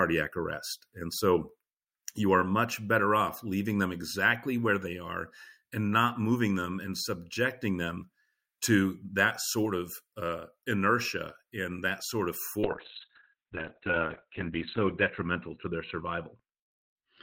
cardiac arrest. And so you are much better off leaving them exactly where they are and not moving them and subjecting them to that sort of uh, inertia and that sort of force that uh, can be so detrimental to their survival.